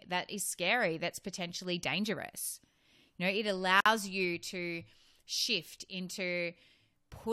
that is scary, that's potentially dangerous. You know, it allows you to shift into